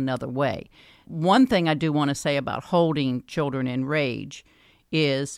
another way. One thing I do want to say about holding children in rage is